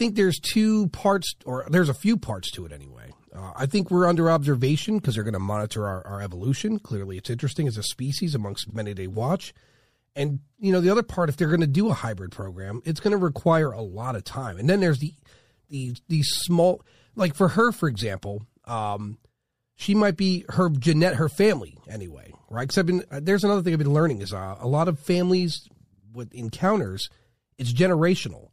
think there's two parts, or there's a few parts to it anyway. Uh, I think we're under observation because they're going to monitor our, our evolution. Clearly, it's interesting as a species amongst many they watch. And, you know, the other part, if they're going to do a hybrid program, it's going to require a lot of time. And then there's the, the, the small, like for her, for example, um, she might be her Jeanette, her family anyway, right? Because I've been uh, there's another thing I've been learning is uh, a lot of families with encounters, it's generational.